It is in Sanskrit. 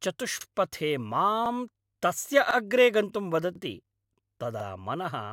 चतुष्पथे माम् तस्य अग्रे गन्तुं वदति तदा मनः